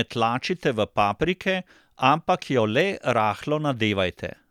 tlačite v paprike, ampak jo le rahlo nadevajte.